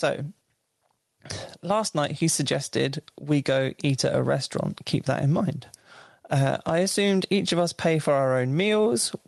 So, last night he suggested we go eat at a restaurant. Keep that in mind. Uh, I assumed each of us pay for our own meals.